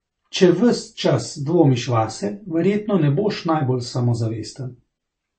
Če ves čas dvomiš vase, verjetno ne boš najbolj samozavesten.